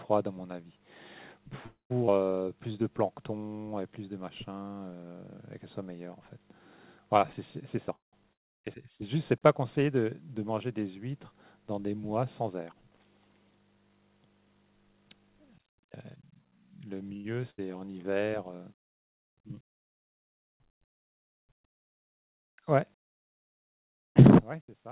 froide, à mon avis, pour euh, plus de plancton et plus de machin, euh, et qu'elle soit meilleure, en fait. Voilà, c'est c'est- c'est ça. Et C'est c'est juste, c'est pas conseillé de, de manger des huîtres dans des mois sans air. Euh, le mieux, c'est en hiver. euh. Mm. Ouais, ouais, c'est ça,